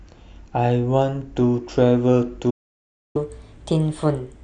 I want to travel to Thimphu